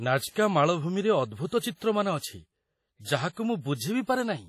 Nazca ମାଳଭୂମିରେ ଅଦ୍ଭୁତ ଚିତ୍ରମାନ ଅଛି, ଯାହାକୁ ମୁଁ ବୁଝି ବି ପାରେ ନାହିଁ!